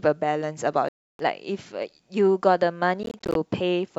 a balance about like if you got the money to pay